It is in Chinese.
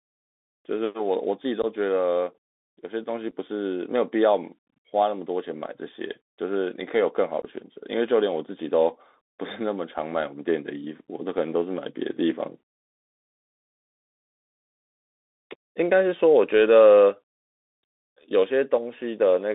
就是我我自己都觉得有些东西不是没有必要花那么多钱买这些，就是你可以有更好的选择。因为就连我自己都不是那么常买我们店里的衣服，我都可能都是买别的地方。应该是说，我觉得有些东西的那